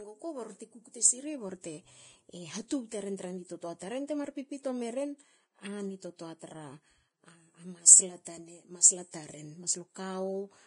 kamenguku ba rori te kukte siri ba rori te hatubte ren tra nitotoa taren temar pipito eren a nitotoa tra masla. taren. masla, taren. maslu kawu